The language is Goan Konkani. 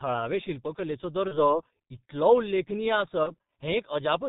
थळावे शिल्पकलेचो दर्जो इतलो उल्लेखनीय आसप हें एक अजापच